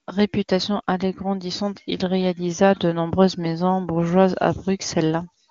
réputation allait grandissante, il réalisa de nombreuses maisons bourgeoises à Bruxelles.